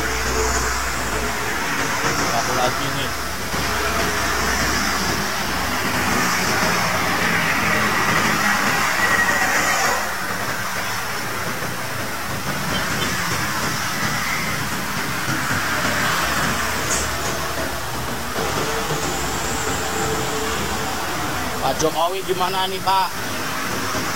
Satu lagi nih. Pak Jokowi gimana nih Pak?